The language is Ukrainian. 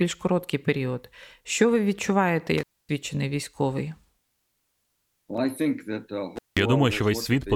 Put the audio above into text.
більш короткий період? Що ви відчуваєте досвідчений військовий? Я думаю, що весь світ